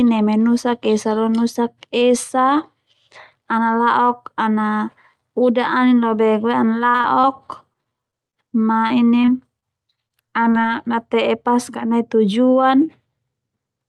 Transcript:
neme nusak esa lo nusak esa ana la'ok u'da anin lobek boe ana la'ok ana natee pas nai tujuan